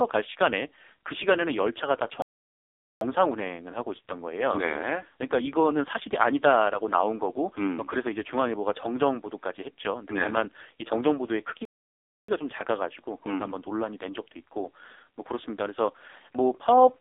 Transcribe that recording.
갈 시간에 그 시간에는 열차가 다 정상 운행을 하고 있었던 거예요. 네. 그러니까 이거는 사실이 아니다라고 나온 거고 음. 어, 그래서 이제 중앙일보가 정정 보도까지 했죠. 근데 네. 다만 이 정정 보도의 크기가 좀 작아가지고 그것도 음. 한번 논란이 된 적도 있고 뭐 그렇습니다. 그래서 뭐 파업